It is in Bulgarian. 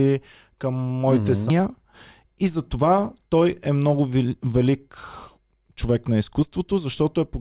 към моите mm-hmm. съмнения. И затова той е много велик човек на изкуството, защото е